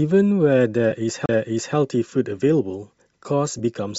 even where there is healthy food available cost becomes